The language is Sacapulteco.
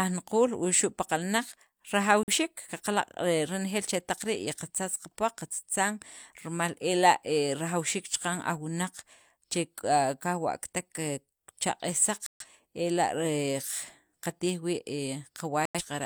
qajnaquul wuxu' paqalnaq rajawxiik qaqlaq' he renejeel li chetaq rii', y qatzatz qapuwaq qatzatzan, rimal ela' he rajawxiik chaqan aj wunaq che k'aj qajwa'katek cha q'iij saq ela' qatij wii' qawaay xaqara'